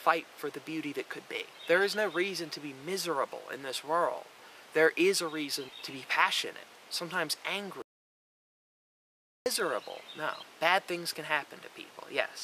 fight for the beauty that could be. There is no reason to be miserable in this world. There is a reason to be passionate, sometimes angry miserable, no. Bad things can happen to people, yes,